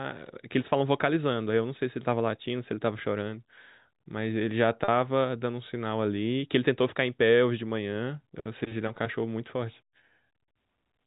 que eles falam vocalizando, aí eu não sei se ele tava latindo, se ele tava chorando, mas ele já tava dando um sinal ali, que ele tentou ficar em pé hoje de manhã, ou seja, ele é um cachorro muito forte.